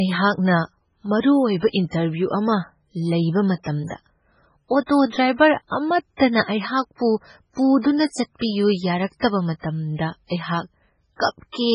ꯑꯩꯍꯥꯛꯅ ꯃꯔꯨꯑꯣꯏꯕ ꯏꯟꯇꯔꯕ꯭ꯌꯨ ꯑꯃ ꯂꯩꯕ ꯃꯇꯝꯗ ꯑꯣꯇꯣ ꯗ꯭ꯔꯥꯏꯕꯔ ꯑꯃꯠꯇꯅ ꯑꯩꯍꯥꯛꯄꯨ ꯄꯨꯗꯨꯅ ꯆꯠꯄꯤꯌꯨ ꯌꯥꯔꯛꯇꯕ ꯃꯇꯝꯗ ꯑꯩꯍꯥꯛ ꯀꯞꯀꯦ